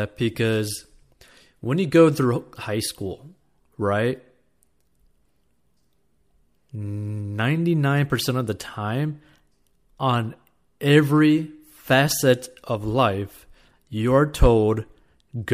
that because when you go through high school, right? 99% of the time, on every facet of life, you are told